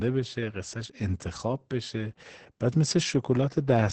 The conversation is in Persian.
بشه قصهش انتخاب بشه بعد مثل شکلات دستساز